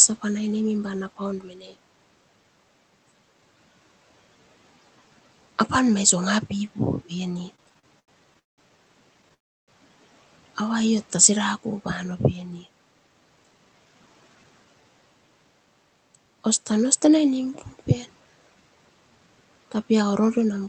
osa pan aine mimba opaun mone, apaun mai suna maipip'o poinit, aveu oit tasira kopano poinit. Ostan, ostan o nimpupe tapiao rorio